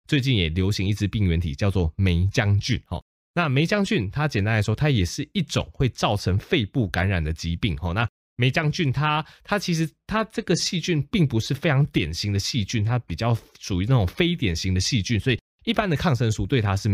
最近也流行一支病原体叫做梅将军。哦，那梅将军它简单来说，它也是一种会造成肺部感染的疾病。哦，那。霉将菌它它其实它这个细菌并不是非常典型的细菌，它比较属于那种非典型的细菌，所以一般的抗生素对它是没